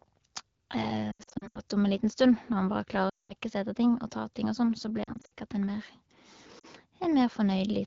Sånn at om en liten stund, når han bare klarer strekke seg etter ting og ta ting og sånn, så blir han sikkert en mer en mer fornøyd